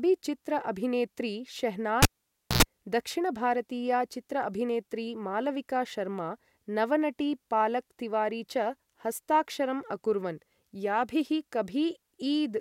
चित्र अभिनेत्री शेह्नाज़ दक्षिणभारतीया चित्र अभिनेत्री मालविका शर्मा, नवनटी पालक् तिवारी च हस्ताक्षरम् अकुर्वन्, याभिः कभी ईद्